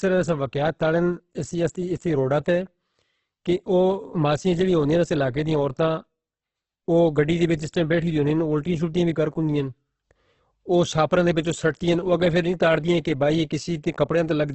طرح سے واقعات تارن ہیں۔ اس علاقے دی عورتاں وہ گڑی دی بچے جس ٹائم بیٹھی دی انہوں نے الٹی چھوٹی بھی کر کنی ہیں، وہ شاپر اندے بچے سٹ دی ہیں۔ وہ کہہ پھر نہیں تارن دی ہیں کہ بھائی کسی دی کپڑوں تو لگ